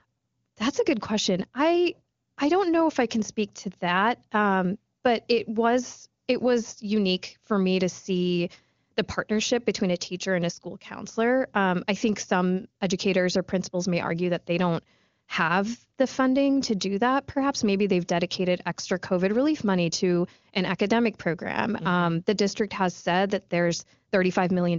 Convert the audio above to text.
That's a good question. I I don't know if I can speak to that, um, but it was it was unique for me to see the partnership between a teacher and a school counselor. Um, I think some educators or principals may argue that they don't have the funding to do that. Perhaps maybe they've dedicated extra COVID relief money to an academic program. Mm-hmm. Um, the district has said that there's $35 million